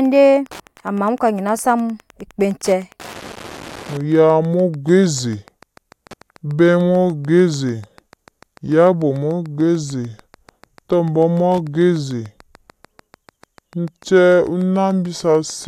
de amam ka nyina samu kpaa ece muya mu geze bɛmu geze yabo mu gaze tobɔmu gaze ocɛɛ na bi